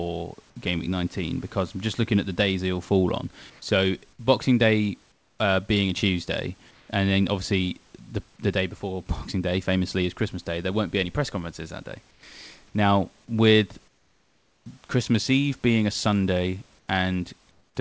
for game week 19 because I'm just looking at the days they will fall on. So Boxing Day uh, being a Tuesday, and then obviously the the day before Boxing Day, famously is Christmas Day. There won't be any press conferences that day. Now with Christmas Eve being a Sunday and the